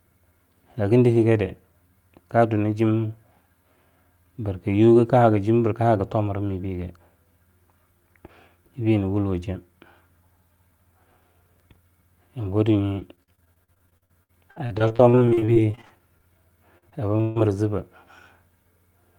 hagan dikgede kadunajem brka yugejim brikahaga tomramibige wibe nyina wlwejem yambauwadunyi a dau tomamibe bwamira zibe